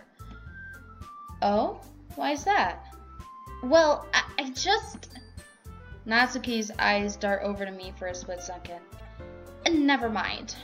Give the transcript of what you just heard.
Oh? Why is that? Well, I, I just... Natsuki's eyes dart over to me for a split second. and Never mind.